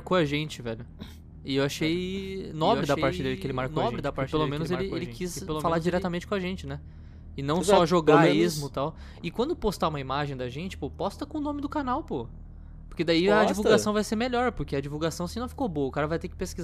a gente, velho. E eu achei nobre da parte dele que ele marcou a gente, porque pelo menos ele, ele quis falar diretamente com a gente, né? E não Exato, só jogar menos... ismo e tal. E quando postar uma imagem da gente, pô, posta com o nome do canal, pô. Porque daí a divulgação vai ser melhor, porque a divulgação assim não ficou boa, o cara vai ter que pesquisar